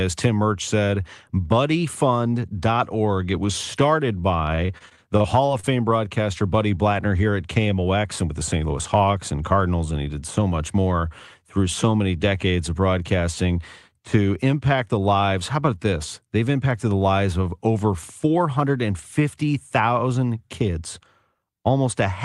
As Tim Murch said, buddyfund.org. It was started by the Hall of Fame broadcaster Buddy Blattner here at KMOX and with the St. Louis Hawks and Cardinals, and he did so much more through so many decades of broadcasting to impact the lives. How about this? They've impacted the lives of over 450,000 kids, almost a